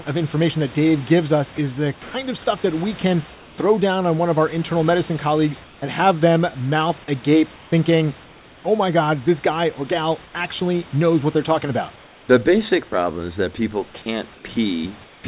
of information that Dave gives us is the kind of stuff that we can throw down on one of our internal medicine colleagues and have them mouth agape, thinking, oh my God, this guy or gal actually knows what they're talking about. The basic problem is that people can't pee